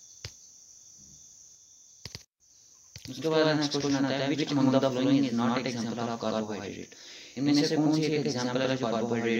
उसके बाद next question आता है which among the following is not example of carbohydrate इनमें से कौन सी एक एग्जाम्पल है जो कार्बोहाइड्रेट